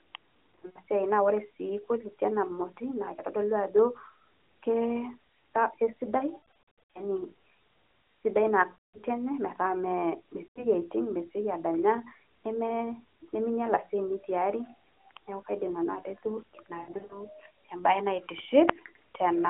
Ore sii quality ena moti naa kitodolu ajo kesidai yani sidai naa quality enye metaa mee mesioki aiting', mesioki adanya, nemeinyala sii eneitiari. Neeku kaidim nanu atejo ina duo embae naitiship tena